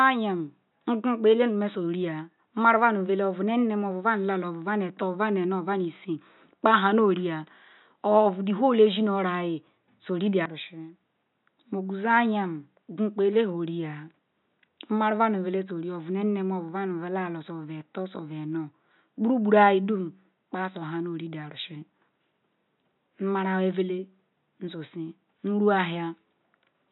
maruma ba-do ala zotani manu obado larul bando atui badon isin kpal han na ria ordo hole a- han mu oro yesonnu nari mezen ahia